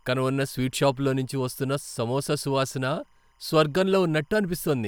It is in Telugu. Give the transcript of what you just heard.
పక్కన ఉన్న స్వీట్ షాపులోంచి వస్తున్న సమోసా సువాసన..స్వర్గంలో ఉన్నట్టు అనిపిస్తోంది!